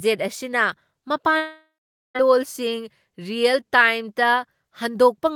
ꯑꯁꯤꯅ ꯃꯄꯥꯟ ꯂꯣꯜꯁꯤꯡ ꯔꯤꯌꯦꯜ ꯇꯥꯏꯝꯗ ꯍꯟꯗꯣꯛꯄ